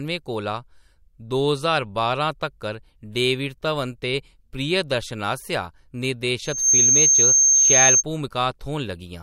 कोला दो ज्हार बारां तक्कर डेविड धवन ते प्रियदर्शन आसेआ निर्देशत फिल्में च शैल भूमिकां थ्होन लगियां।